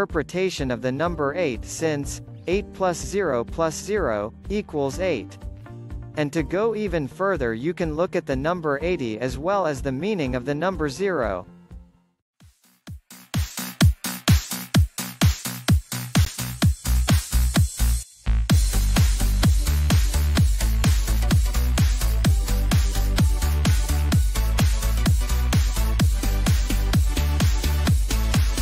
interpretation of the number 8 since 8 plus 0 plus 0 equals 8. And to go even further you can look at the number 80 as well as the meaning of the number 0.